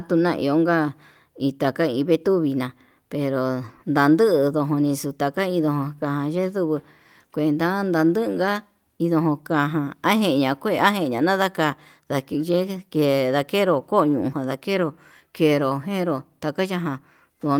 atuna ihonka, itá vetuu iná endu ndandu ndojoni xuu taka hindoka'a yendu kuenta nanduka indoka najiña kue najiña nadaka, ndakiye kendakero ko'o ño'o ndakenro kenro njenro koyaján ndonuu